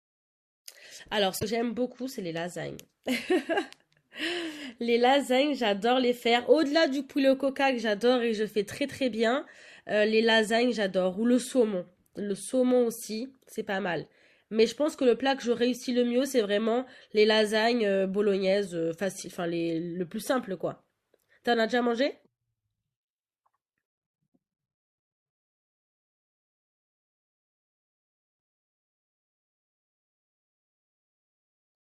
Alors j'aime beaucoup, c'est les lasagnes. Les lasagnes, j'adore les faire. Au-delà du poulet au coca que j'adore et que je fais très très bien, euh, les lasagnes, j'adore. Ou le saumon. Le saumon aussi, c'est pas mal. Mais je pense que le plat que je réussis le mieux, c'est vraiment les lasagnes euh, bolognaises, euh, faciles, enfin les, le plus simple quoi. T'en as déjà mangé?